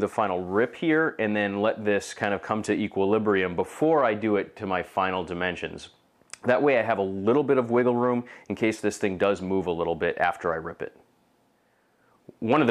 the final rip here and then let this kind of come to equilibrium before I do it to my final dimensions. That way I have a little bit of wiggle room in case this thing does move a little bit after I rip it. One of the